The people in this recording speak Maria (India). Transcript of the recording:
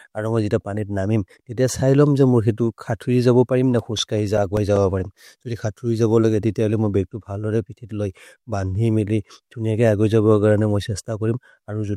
अरो म जित पनित् नमिम्, ते तिअ सहिलम् ज मोर् हितु खतुरि जबो परिम् न खुस्करि जबो परिम्। जोदि खतुरि जबो लगति तिअले मोर् बेग्तु भलोरे पिथित् लोगि, बन्धिमिलि। धुनिअ के आगो जबो अगरने मो शस्त कुरेम्, अरो जोत